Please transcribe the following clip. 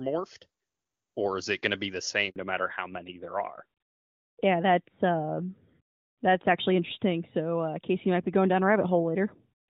morphed? Or is it going to be the same no matter how many there are? Yeah, that's uh, that's actually interesting. So uh, Casey might be going down a rabbit hole later.